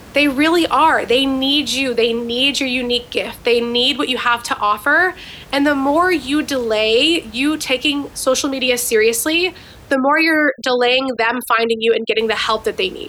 They really are. They need you. They need your unique gift. They need what you have to offer. And the more you delay you taking social media seriously, the more you're delaying them finding you and getting the help that they need.